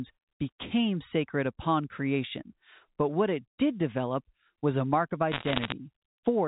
became sacred upon creation, but what it did develop was a mark of identity for